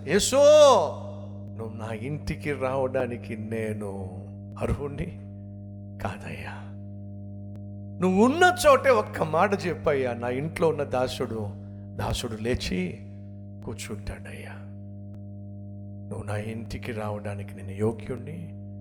ఏసో నువ్వు నా ఇంటికి రావడానికి నేను అర్హుణ్ణి కాదయ్యా నువ్వు ఉన్న చోటే ఒక్క మాట చెప్పయ్యా నా ఇంట్లో ఉన్న దాసుడు దాసుడు లేచి కూర్చుంటాడయ్యా నువ్వు నా ఇంటికి రావడానికి నేను యోగ్యుణ్ణి